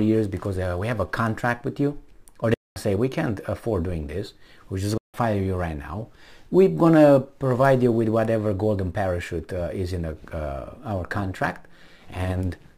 years because uh, we have a contract with you? Or they're say, we can't afford doing this. We're just going fire you right now. We're going to provide you with whatever golden parachute uh, is in uh, our contract. And